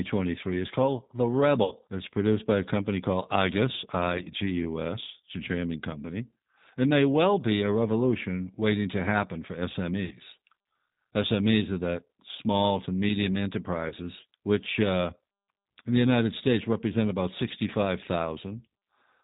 2023 is called The Rebel. It's produced by a company called Igus, I-G-U-S. It's a German company. It may well be a revolution waiting to happen for SMEs. SMEs are that small to medium enterprises, which uh, in the United States represent about 65,000.